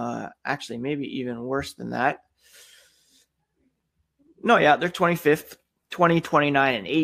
Uh, actually, maybe even worse than that. No, yeah, they're 25th, 20, 29, and